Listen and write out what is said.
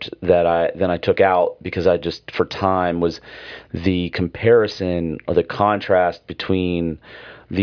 that I then I took out because I just for time was the comparison or the contrast between these